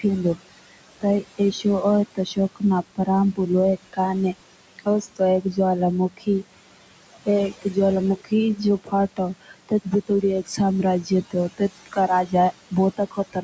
चुपियेन्दोतेई एसो होई तो सोकना। पीआर हाओन बोलु एक खानी ओएस तो एक जुवला मेखी जो फातुन तेस भिटोडी एक सम्राजिय तो तेतका राजा भुता खतरानक